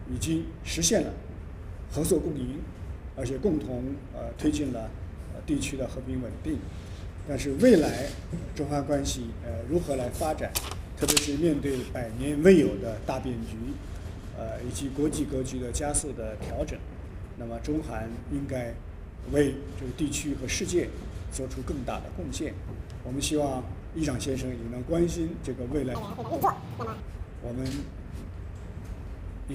已经实现了合作共赢。而且共同呃推进了地区的和平稳定，但是未来中韩关系呃如何来发展，特别是面对百年未有的大变局，呃以及国际格局的加速的调整，那么中韩应该为这个地区和世界做出更大的贡献。我们希望议长先生也能关心这个未来委员会的运作。那么我们应